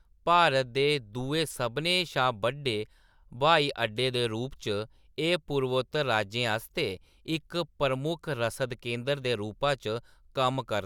भारत दे दुए सभनें शा बड्डे ब्हाई अड्डे दे रूप च, एह्‌‌ पूर्वोत्तर राज्यें आस्तै इक प्रमुख रसद केंदर दे रूपा च कम्म